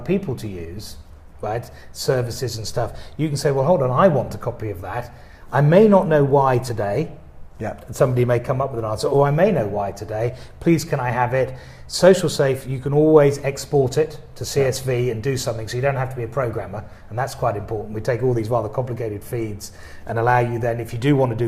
people to use, right, services and stuff, you can say, well, hold on, I want a copy of that. I may not know why today. Yeah. Somebody may come up with an answer, or oh, I may know why today. Please, can I have it? Social Safe, you can always export it to CSV and do something, so you don't have to be a programmer, and that's quite important. We take all these rather complicated feeds and allow you then, if you do want to do